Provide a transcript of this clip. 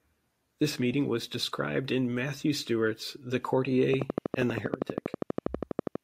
This meeting was described in Matthew Stewart's "The Courtier and the Heretic".